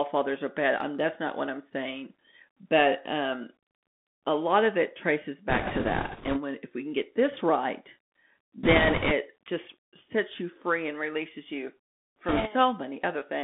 fathers are bad. I'm that's not what I'm saying. But um, a lot of it traces back to that. And when if we can get this right, then it just sets you free and releases you from yes. so many other